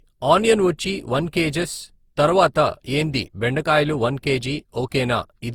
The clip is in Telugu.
ఆనియన్ వచ్చి వన్ కేజెస్, తర్వాత ఏంది బెండకాయలు వన్ కేజీ, ఓకేనా,